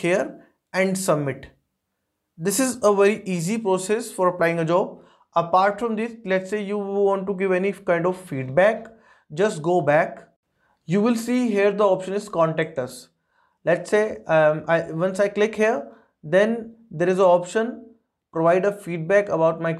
here and submit. This is a very easy process for applying a job. Apart from this, let's say you want to give any kind of feedback, just go back. You will see here the option is contact us. Let's say um, I, once I click here, then there is an option provide a feedback about my